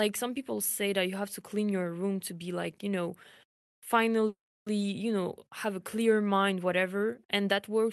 like some people say that you have to clean your room to be like you know finally, you know, have a clear mind, whatever. And that works